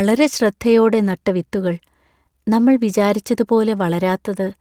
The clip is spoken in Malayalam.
വളരെ ശ്രദ്ധയോടെ നട്ട വിത്തുകൾ നമ്മൾ വിചാരിച്ചതുപോലെ വളരാത്തത്